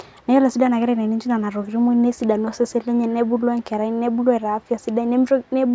naa ore siiduo ena kerai, tenincho nena tokitiin muj nesidanu osesen lenye nebulu enerai, nebulu eeta afia sidai nebulu